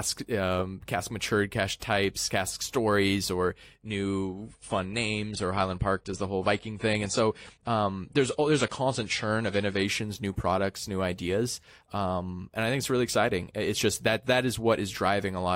cask, um, cask matured cask types, cask stories, or new fun names, or Highland Park does the whole Viking thing. And so, um, there's, there's a constant churn return of innovations, new products, new ideas. Um, and I think it's really exciting. It's just that that is what is driving a lot